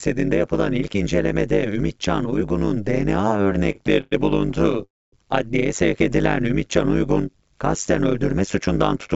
cesedinde yapılan ilk incelemede Ümitcan Uygun'un DNA örnekleri bulundu. Adliyeye sevk edilen Ümitcan Uygun kasten öldürme suçundan